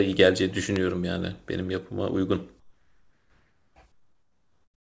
iyi geleceği düşünüyorum yani benim yapıma uygun.